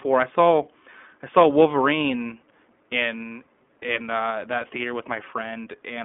before. I saw I saw Wolverine in in uh, that theater with my friend, and